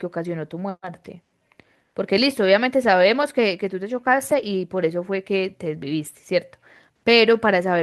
que ocasionó tu muerte. Porque listo, obviamente sabemos que, que tú te chocaste y por eso fue que te desviviste, ¿cierto? Pero para saber